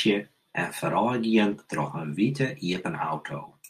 en foarôfgien troch in wite iepen auto.